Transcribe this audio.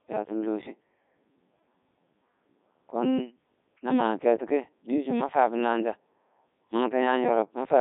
yətɪn lɔɔ shɪ, kɔɔn nə mənghɪn kɛtʊ kɪ, dɪshʊ mə fəbɔ nəng sə, yətɪn yəən yɔrɔb mə fəbʊ